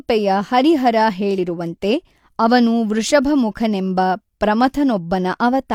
ಹಂಪೆಯ ಹರಿಹರ ಹೇಳಿರುವಂತೆ ಅವನು ವೃಷಭಮುಖನೆಂಬ ಪ್ರಮಥನೊಬ್ಬನ ಅವತಾರ.